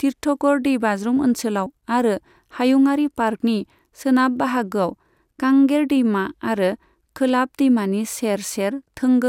तिरथगढ़ दैबाज्रुम ओनसोलाव आरो हायुङारि पार्कनि सोनाब बाहागोआव कांगेर दैमा आरो कोलाब दैमानि सेर सेर थोंगोर